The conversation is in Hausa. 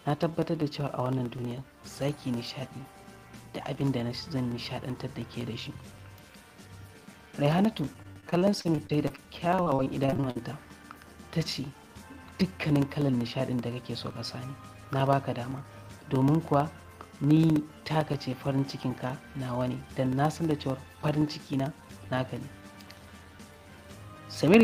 na tabbatar da cewa a wannan duniya zaki ki nishaɗi da abin da zan nishaɗantar da ke da shi raihanatu kallon samir ta yi da kyawawan idanuwanta ta ce dukkanin kalan nishaɗin da kake so ka sani na baka dama domin kuwa ni taka ce farin cikinka nawa ne don na san da cewar farin ciki na naka ne samir ya ji